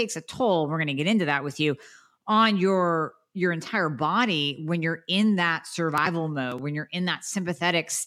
takes a toll. We're going to get into that with you on your your entire body when you're in that survival mode, when you're in that sympathetic